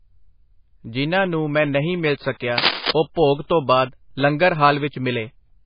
ਜਿਨ੍ਹਾ ਨੂੰ ਮੈਂ ਨਹੀਂ ਮਿਲ ਸਕਿਆ ਉਹ ਭੋਗ ਤੋਂ ਬਾਹਦ ਲੰਗਰ ਹਾਲ ਵਿੱਚ ਮਿਲੇ.